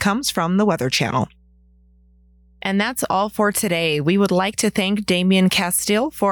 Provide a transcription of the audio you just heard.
comes from the Weather Channel. And that's all for today. We would like to thank Damian Castile for